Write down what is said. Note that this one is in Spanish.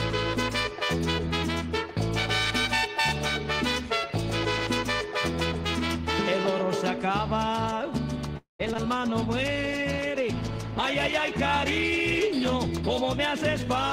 El oro se acaba, el alma no muere. Ay, ay, ay, cariño, cómo me haces falta